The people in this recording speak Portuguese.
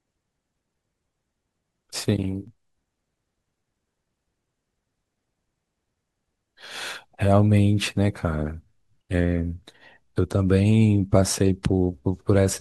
Sim, realmente, né, cara? É, eu também passei por, por, por essa